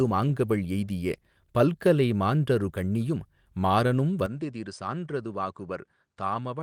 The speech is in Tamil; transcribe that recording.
மாங்கவள் ஏய்திய பல்கலை மான்றரு கண்ணியும் மாரனும் வந்தெதிர் சான்றது வாகுவர் தாமவ